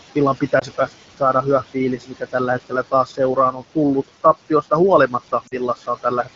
Villan pitäisi päästä saada hyvä fiilis, mikä tällä hetkellä taas seuraan on tullut. Tappiosta huolimatta Villassa on tällä